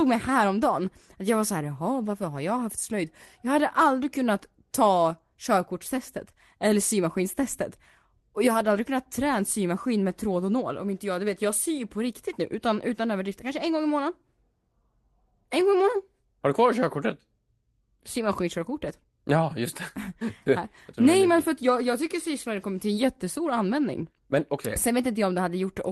mig häromdagen. Att jag var så här, jaha, varför har jag haft slöjd? Jag hade aldrig kunnat ta körkortstestet eller symaskinstestet. Och jag hade aldrig kunnat trä en symaskin med tråd och nål om inte jag, du vet, jag syr på riktigt nu utan, utan överdrift. Kanske en gång i månaden. En gång i månaden. Har du kvar körkortet? Simmaskinkörkortet. Ja, just det. Nej, men för att jag, jag tycker syrsnöret kommer till en jättestor användning. Men okej. Okay. Sen vet inte jag om det hade gjort det